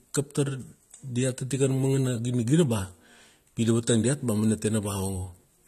tar diat tatikana mangana ginigira ba pi davatang diat ba aumana tena vaongo,